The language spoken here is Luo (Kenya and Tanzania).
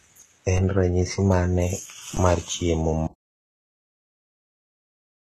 en ranyisi mane mar chiemo